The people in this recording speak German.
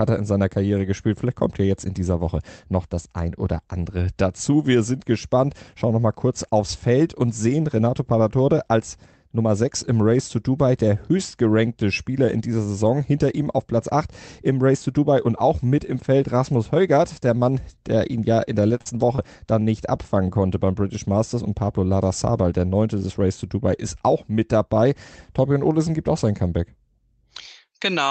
hat er in seiner Karriere gespielt. Vielleicht kommt ja jetzt in dieser Woche noch das ein oder andere dazu. Wir sind gespannt. Schauen nochmal kurz aufs Feld und sehen Renato Palatore als Nummer 6 im Race to Dubai, der höchstgerankte Spieler in dieser Saison. Hinter ihm auf Platz 8 im Race to Dubai und auch mit im Feld Rasmus Heugart, der Mann, der ihn ja in der letzten Woche dann nicht abfangen konnte beim British Masters. Und Pablo Lara Sabal, der neunte des Race to Dubai, ist auch mit dabei. Torbjörn Olesen gibt auch sein Comeback. Genau,